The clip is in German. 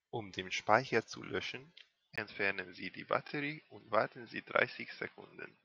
Um den Speicher zu löschen, entfernen Sie die Batterie und warten Sie dreißig Sekunden.